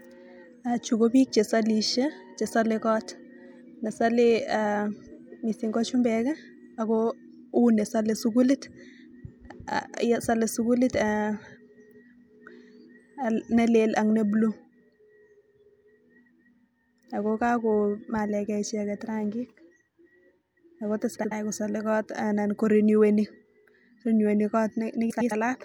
Chuu kobik chesalee kot missing ko chumbek che salee sukulit nelel ako nebuluu